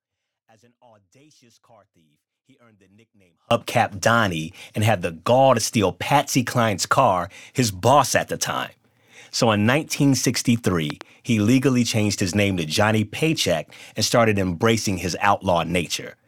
Hubcap Donnie and had the gall to steal Patsy Cline's car, his boss at the time. So in 1963, he legally changed his name to Johnny Paycheck and started embracing his outlaw nature.